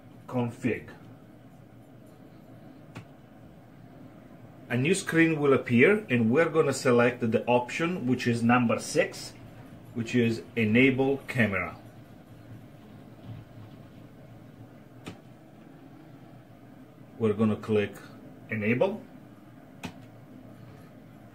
config. A new screen will appear and we're going to select the option which is number 6 which is enable camera. We're going to click enable